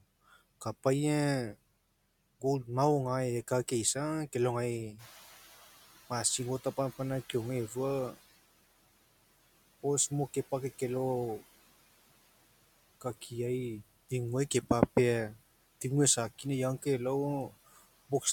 kapai aga gold mao gae eka laisa aga kelao gae machine water pump gaina keoma efua aga hose mo lapake kelao kakiai figuai kepapea figu e'suckinia eagaukae elao gae aga box